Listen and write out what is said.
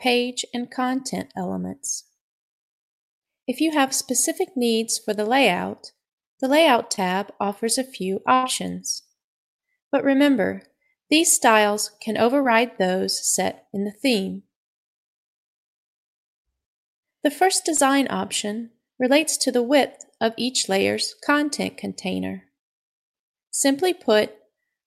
page and content elements. If you have specific needs for the layout, the Layout tab offers a few options. But remember, these styles can override those set in the theme. The first design option relates to the width of each layer's content container. Simply put,